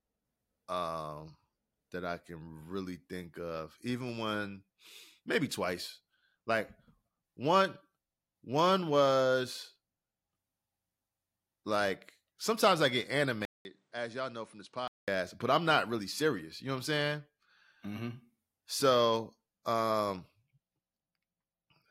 um, that I can really think of. Even when maybe twice. Like one one was like sometimes I get animated, as y'all know from this podcast, but I'm not really serious. You know what I'm saying? Mm-hmm. So um